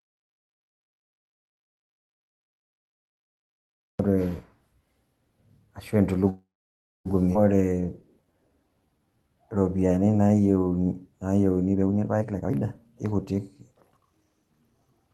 ashu entulugumi. ore ropiani nayeuni eneuni irpaek le kawaida kekutik